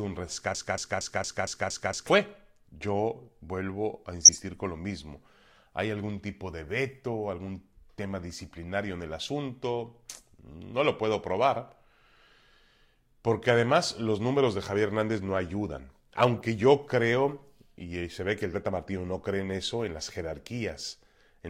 un rescate fue. Yo vuelvo a insistir con lo mismo. ¿Hay algún tipo de veto, algún tema disciplinario en el asunto? No lo puedo probar. Porque además los números de Javier Hernández no ayudan. Aunque yo creo, y se ve que el Tata Martino no cree en eso, en las jerarquías, en